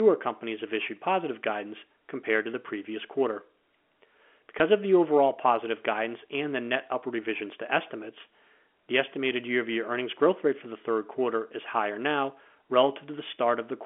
companies have issued positive guidance compared to the previous quarter. Because of the overall positive guidance and the net upward revisions to estimates, the estimated year over year earnings growth rate for the third quarter is higher now relative to the start of the